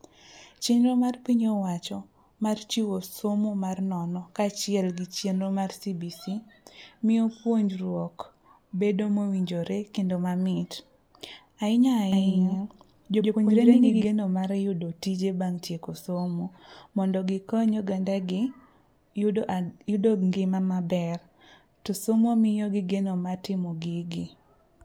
Chenro mar piny owacho mar chiwo somo mar nono kaachiel gi chenro mar CBC miyo puonjruok bedo mowinjore kendo mamit. Ahinya ahinya, jopuonjre nigi geno mar yudo tije bang' tieko somo mondo gikony ogandagi yudo ngima maber to somo miyogi geno ma timo gigi.